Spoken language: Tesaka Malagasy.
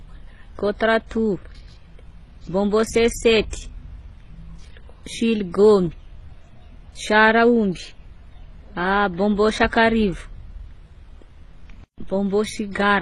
contra toux, bombô sesety, siligômy, saraomby, bombô sakarivo, bombô sigara